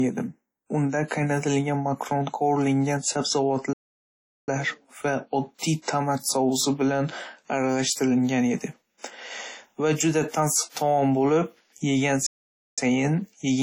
yedim. Unda qaynatilgan makaron, qovurilgan sabzavotlar va oddiy tomat sousi bilan aralashtirilgan edi. Va juda tansiq taom bo'lib yegan sayin yeging